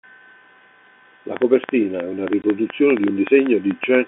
La copertina è una riproduzione di un disegno di Jean